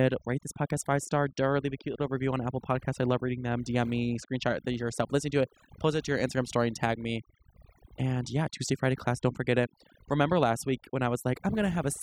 rate this podcast five star. Dur, leave a cute little review on Apple Podcasts. I love reading them. DM me, screenshot yourself, listen to it, post it to your Instagram story, and tag me. And yeah, Tuesday, Friday class, don't forget it. Remember last week when I was like, I'm going to have a